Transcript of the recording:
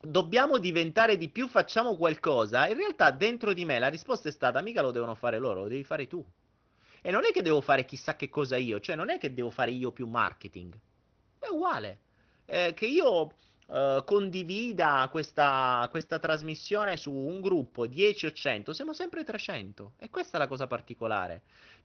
dobbiamo diventare di più, facciamo qualcosa. In realtà dentro di me la risposta è stata mica lo devono fare loro, lo devi fare tu. E non è che devo fare chissà che cosa io, cioè non è che devo fare io più marketing. È uguale. Eh, che io eh, condivida questa, questa trasmissione su un gruppo 10 o 100, siamo sempre 300. E questa è la cosa particolare.